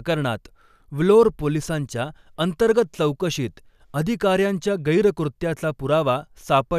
प्रकरणात व्लोर पोलिसांच्या अंतर्गत चौकशीत अधिकाऱ्यांच्या गैरकृत्याचा पुरावा सापडला